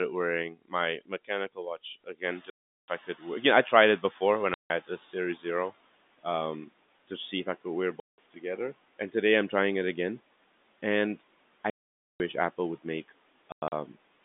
wearing my mechanical watch again to I could. Wear, again, I tried it before when had the Series Zero, um, to see if I could wear both together. And today I'm trying it again, and I wish Apple would make um